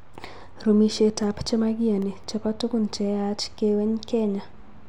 Rumisietab che makiyani chebo tukun che yaach keweny Kenya.